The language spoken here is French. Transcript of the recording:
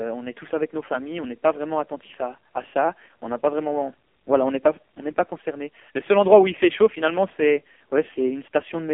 on est tous avec nos familles, on n'est pas vraiment attentif à, à ça, on n'a pas vraiment voilà, on n'est pas, on n'est pas concerné. Le seul endroit où il fait chaud, finalement, c'est ouais, c'est une station de